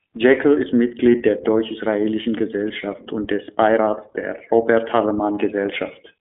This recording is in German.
Jäckel ist Mitglied der Deutsch–Israelischen Gesellschaft und des Beirats der Robert-Havemann-Gesellschaft.